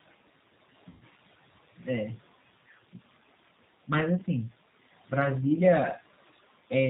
Mu- É, mas assim. Brasília